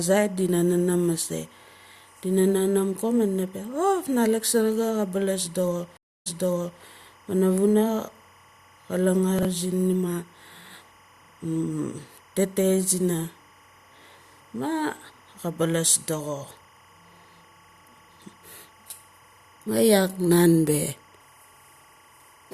dina nanaam mase dina namaan ko maah dina piaat oh afnalak surugu ka baalas doxo panavuna ka langaar zinima tete zi- na maah ka baalas doxo maah yaak nan beh.